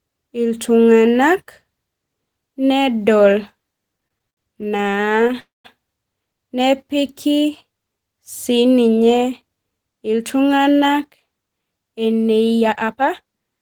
iltunganak nedol naa . Nepiki sininye iltunganak eneyia apa anaa